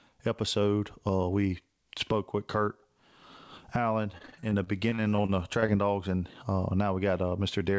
episode. Uh, we spoke with Kurt Allen in the beginning on the tracking dogs, and uh, now we got uh, Mr. Derek